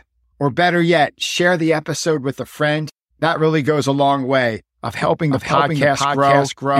Or better yet, share the episode with a friend. That really goes a long way of helping the podcast grow